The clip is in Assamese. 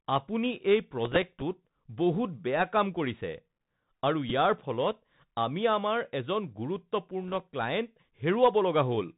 আপুনি এই প্ৰজেক্টটোত বহুত বেয়া কাম কৰিছে আৰু ইয়াৰ ফলত আমি আমাৰ এজন গুৰুত্বপূৰ্ণ ক্লায়েণ্ট হেৰুৱাবলগীয়া হ'ল।